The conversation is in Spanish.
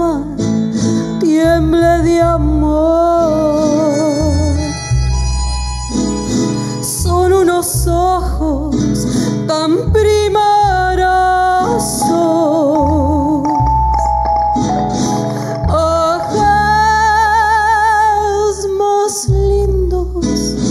ojos tan primarazos. Ojos más lindos